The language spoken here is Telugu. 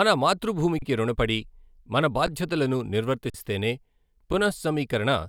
మన మాతృభూమికి రుణపడి, మన బాధ్యతలను నిర్వర్తిస్తేనే పున:సమీకరణ